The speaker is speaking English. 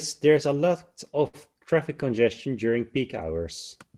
there is a lot of traffic congestion during peak hours.